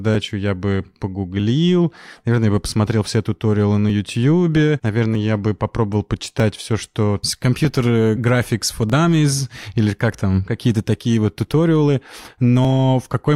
задачу, я бы погуглил, наверное, я бы посмотрел все туториалы на YouTube, наверное, я бы попробовал почитать все, что с компьютер Graphics for Dummies или как там, какие-то такие такие вот туториалы, но в какой